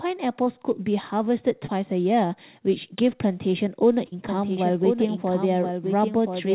pineapples could be harvested twice a year which gave plantation owners income while waiting for their rubber trees to